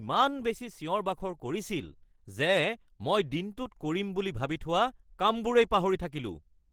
ইমান বেছি চিঞৰ-বাখৰ কৰিছিল যে মই দিনটোত কৰিম বুলি ভাবি থোৱা কামবোৰেই পাহৰি থাকিলোঁ